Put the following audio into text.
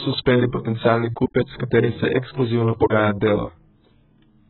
posel spelje potencialni kupec, s katerim se ekskluzivno pogaja Delo?